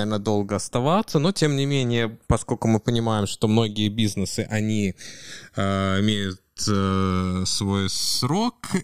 наверное, долго оставаться, но тем не менее, поскольку мы понимаем, что многие бизнесы, они э, имеют Э, свой срок,